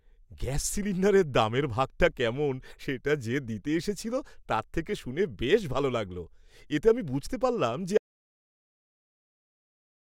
Gas সিলিন্ডারের দামের ভাগটা কেমন সেটা যে দিতে এসেছিল তার থেকে শুনে বেশ ভালো লাগল। এতে আমি বুঝতে পারলাম যে